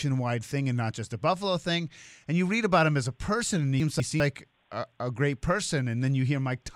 nationwide thing and not just a Buffalo thing. And you read about him as a person and he seems like a, a great person. And then you hear Mike